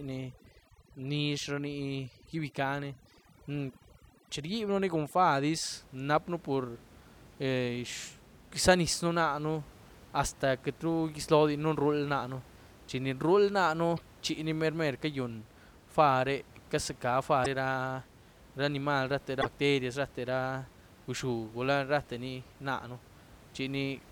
techini nizh runi gyibicani. chi rgyibyën cun faa diz nap'ën pur izanyisën naàën hasta queityru izloódinu nruul náahën, chi ni nruul náahën chini mer mer cagyún faa ré, casaca faa ré ra-ra nímahl, ra bacterias, rate ra guxu gula rate ni náahën chini